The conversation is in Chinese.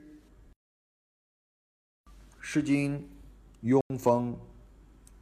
《诗经·庸风·